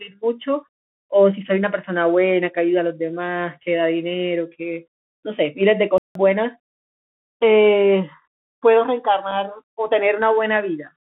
sufrir mucho, o si soy una persona buena, que ayuda a los demás, que da dinero, que, no sé, miles de cosas buenas, eh, puedo reencarnar o tener una buena vida.